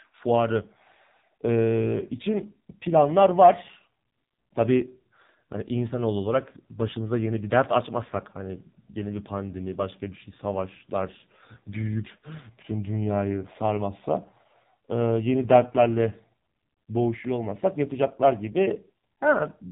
fuarı e, için planlar var. Tabi hani insanoğlu olarak başımıza yeni bir dert açmazsak hani yeni bir pandemi, başka bir şey, savaşlar büyüyüp bütün dünyayı sarmazsa e, yeni dertlerle boğuşuyor olmazsak yapacaklar gibi ha, bir